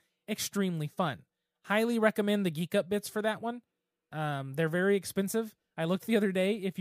extremely fun highly recommend the Geek Up bits for that one. Um, they're very expensive. I looked the other day. If